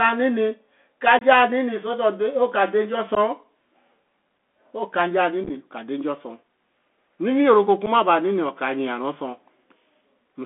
nsan ni. ka nja nn̄i ni so ihan o ko de nja osoōr. wo ka nj̄a n̄ni nī o ka der nja osoōr. wiwi yo ro kur ma ba nn̄i nī ka ra yan̄ yen ru osoōr.